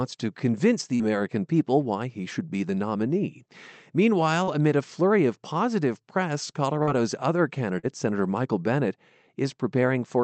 to convince the American people why he should be the nominee. Meanwhile, amid a flurry of positive press, Colorado's other candidate, Senator Michael Bennet, is preparing for